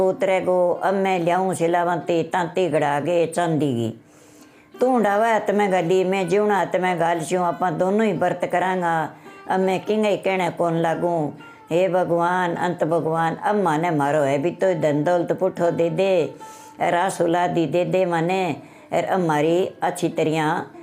उतरेगो अब मैं लियाऊँ सिलावंती तांती गड़ा गे चांदी की तू डावा हथ गली मैं जीवना हथ गाल छूँ आप दोनों ही व्रत करांगा अब मैं किंग कहने कौन लागूँ हे भगवान अंत भगवान अब माने मारो है भी तो धन दौलत पुठो दे दे रास उला दी दे दे माने और अब मारी अच्छी तरिया